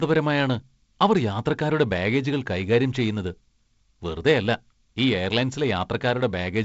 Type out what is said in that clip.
നിരുത്തരവാദപരമായാണ് അവര്‍ യാത്രക്കാരുടെ ബാഗേജുകള്‍ കൈകാര്യം ചെയ്യുന്നത്, വെറുതെയല്ല ഈ എയര്‍ലൈന്‍സിലെ യാത്രക്കാരുടെ ബാഗേജുകള്‍